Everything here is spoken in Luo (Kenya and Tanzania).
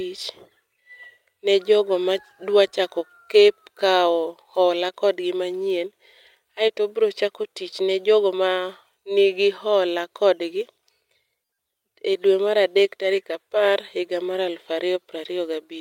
ne jogo ma dwa chako kep kawo hola kodgi manyien. Aeto obro chako tich ne jogo ma nigi hola kodgi, e dwe maradek tarik apar higa mar alufariyo prariyo gabich.